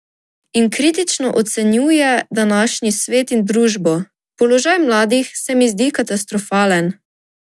In kritično ocenjuje današnji svet in družbo: "Položaj mladih se mi zdi katastrofalen.